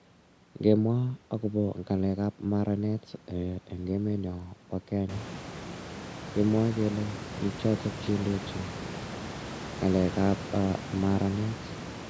Ngemwa akopa ng'alek ap maranet en emetnyo pa Kenya kemwae kele piik chotok che indochin ng'alek ap maranet